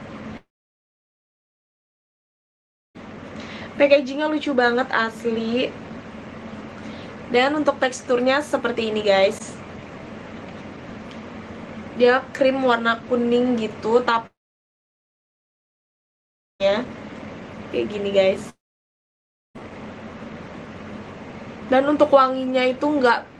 Packagingnya lucu banget asli Dan untuk teksturnya seperti ini guys dia krim warna kuning gitu tapi blendnya kayak gini guys dan untuk wanginya itu nggak